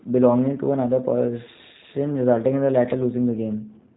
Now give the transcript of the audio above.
belonging to another patron resulting in the latter losing the game